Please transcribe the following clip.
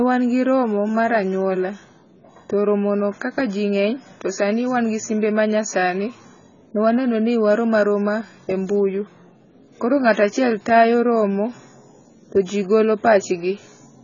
wan gi romo mar anyuola. To romono kaka ji ng'eny, to sani wan gi simbe ma nyasani, nwa neno ni warom aroma e mbuyu. Koro ng'at achiel tayo romo to ji golo pachgi.